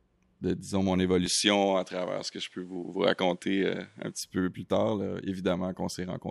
disons, mon évolution à travers ce que je peux vous, raconter euh, un petit peu plus tard, évidemment qu'on s'est rencontrés